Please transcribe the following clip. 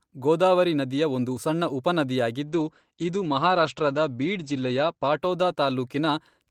ಗೋದಾವರಿ ನದಿಯ ಒಂದು ಸಣ್ಣ ಉಪನದಿಯಾಗಿದ್ದು, ಇದು ಮಹಾರಾಷ್ಟ್ರದ ಬೀಡ್ ಜಿಲ್ಲೆಯ ಪಾಟೋದಾ ತಾಲ್ಲೂಕಿನ